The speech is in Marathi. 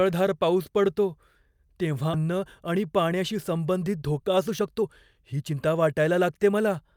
मुसळधार पाऊस पडतो तेव्हा अन्न आणि पाण्याशी संबंधित धोका असू शकतो ही चिंता वाटायला लागते मला.